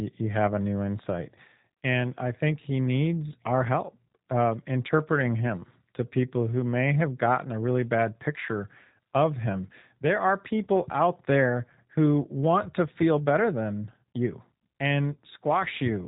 you, you have a new insight, and I think he needs our help um, interpreting him to people who may have gotten a really bad picture of him. There are people out there who want to feel better than you and squash you